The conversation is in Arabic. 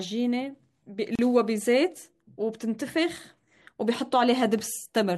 بيقلوها بزيت وبتنتفخ وبيحطوا عليها دبس تمر